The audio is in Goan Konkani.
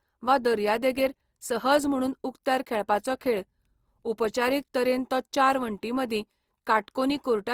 वा दर्यादेगेर सहज म्हुणून उक्त्यार खेळपाचो खेळ, उपचारीक तरेन तो चार वण्टींमदीं काटकोनी कोर्टाचेर